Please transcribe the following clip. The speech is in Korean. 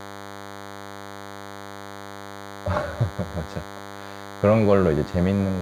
맞아 그런 걸로 이제 재밌는